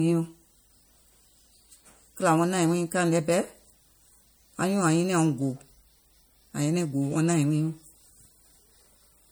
wiiŋ nyɔŋ, kìlà wɔŋ nàìŋ wiiŋ kàìŋ nɛ pɛɛ, anyùùŋ nyinìàŋ wuŋ gòò, àŋ nyɛnɛŋ gòò wɔŋ nàìŋ wiiŋ nyɔŋ.